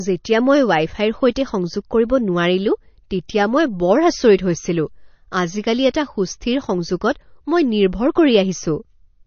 যেতিয়া মই ৱাই ফাইৰ সৈতে সংযোগ কৰিব নোৱাৰিলো তেতিয়া মই বৰ আচৰিত হৈছিলো। আজিকালি এটা সুস্থিৰ সংযোগত মই নিৰ্ভৰ কৰি আহিছোঁ।